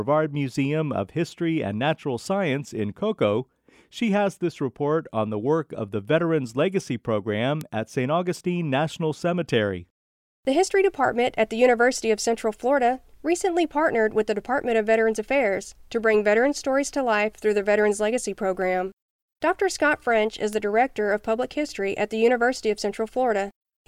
Brevard Museum of History and Natural Science in Cocoa. She has this report on the work of the Veterans Legacy Program at St. Augustine National Cemetery. The History Department at the University of Central Florida recently partnered with the Department of Veterans Affairs to bring veteran stories to life through the Veterans Legacy Program. Dr. Scott French is the Director of Public History at the University of Central Florida.